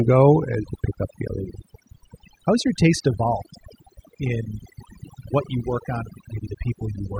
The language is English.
go and to pick up the other one. How has your taste evolved in what you work on or maybe the people you work